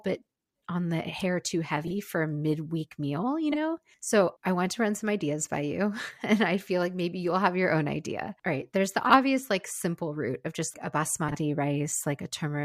bit on the hair too heavy for a midweek meal, you know? So I want to run some ideas by you, and I feel like maybe you'll have your own idea. All right, there's the obvious, like, simple route of just a basmati rice, like a turmeric